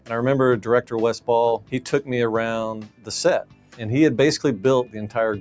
And I remember director Wes Ball, he took me around the set and he had basically built the entire